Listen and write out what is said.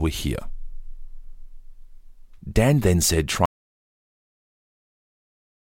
were here. Dan then said, trying